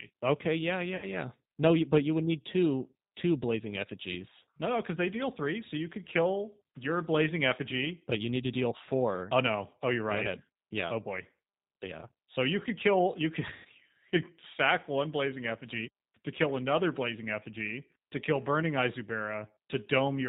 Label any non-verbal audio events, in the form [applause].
Okay, yeah, yeah, yeah. No, but you would need two two blazing effigies. No, no, because they deal three, so you could kill your blazing effigy. But you need to deal four. Oh no! Oh, you're right. Yeah. Oh boy. Yeah. So you could kill you could [laughs] sack one blazing effigy to kill another blazing effigy to kill burning Eye Zubera to dome your